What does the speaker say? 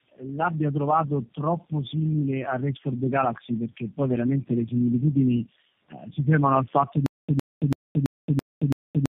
l'abbia trovato troppo simile a Race for the Galaxy perché poi veramente le similitudini eh, si fermano al fatto di muove